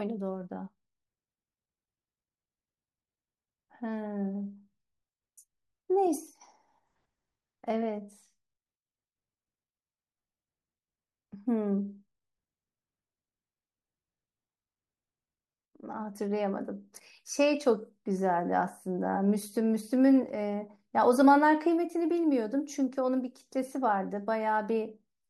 oynadı orada? He. Neyse. Evet. Hmm. Hatırlayamadım. Şey çok güzeldi aslında. Müslüm, Müslüm'ün e, ya o zamanlar kıymetini bilmiyordum çünkü onun bir kitlesi vardı. Bayağı bir